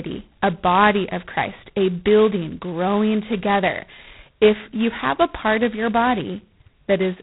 a body of Christ, a building, growing together. If you have a part of your body that is